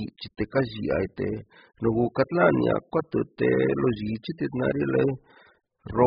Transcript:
du ka chi ka chillieꞌ kan